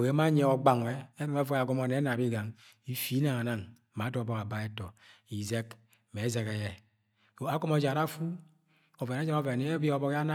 ye̱ emo anyi ye̱ ogba nwẹ. Enong ẹvọi yẹ agọmọ ne̱ni abigan, itinana anana ma ada ọbọk aba ẹba izẹg mẹ ẹzẹgẹ yẹ Agomọ jẹ, ara afu, ọve̱n ejara ọvẹn ye e̱bi yẹ ọbọk ara ana,